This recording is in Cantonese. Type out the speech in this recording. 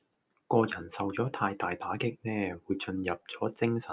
個人受咗太大打擊呢，會進入咗精神